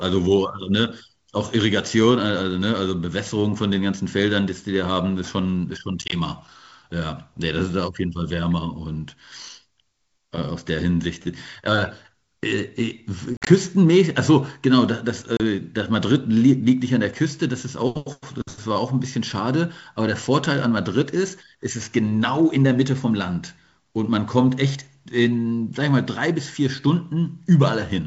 Also wo, also, ne, auch Irrigation, äh, also, ne, also Bewässerung von den ganzen Feldern, die die da haben, ist schon, ist schon Thema. Ja, nee, das ist da auf jeden Fall wärmer und äh, aus der Hinsicht. Äh, äh, äh, küstenmäßig, also genau, das, das, äh, das Madrid li liegt nicht an der Küste, das ist auch, das war auch ein bisschen schade, aber der Vorteil an Madrid ist, es ist genau in der Mitte vom Land und man kommt echt in, sag ich mal, drei bis vier Stunden überall hin.